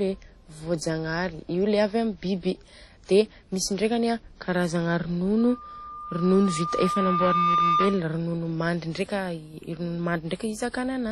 le voajagnahary, io le avy amin'ny biby. Dia misy ndrekany an karazagna ronono vita efa namboarn'olombelona, ronono mandry ndreka a, ronono mandry ndreka izakana